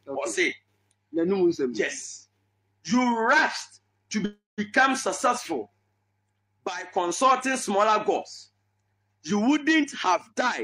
yes you rushed to become successful by consulting smaller gods. You wouldn't have died